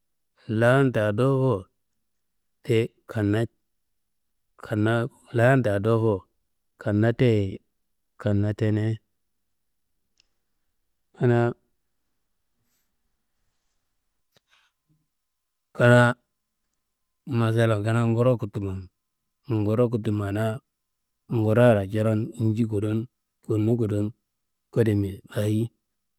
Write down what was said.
Laan daa dowofo, ti kanna laan daa dowofo, kanna te kanna tenuye, kanaa kanaa. Masalan kanaa, guro kutumo guro kutumana, guraro curon kudum inji kuwudum, konu kudum, kuwudimea ayi,